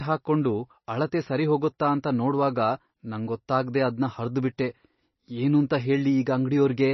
ಹಾಕೊಂಡು ಅಳತೆ ಸರಿಹೋಗತ್ತಾ ಅಂತ ನೋಡ್ವಾಗ ನಂಗೊತ್ತಾಗ್ದೇ ಅದ್ನ ಹರ್ದ್ ಬಿಟ್ಟೆ. ಏನೂಂತ ಹೇಳ್ಲಿ ಈಗ ಅಂಗ್ಡಿಯೋರ್ಗೆ?